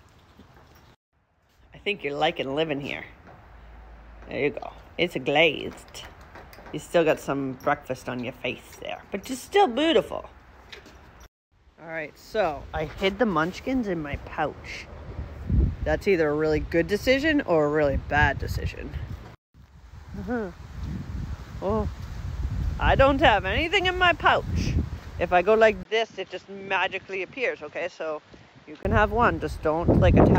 I think you're liking living here. There you go. It's glazed. You still got some breakfast on your face there, but you're still beautiful. All right, so I hid the munchkins in my pouch. That's either a really good decision or a really bad decision. oh. I don't have anything in my pouch. If I go like this, it just magically appears, okay? So you can have one, just don't like attack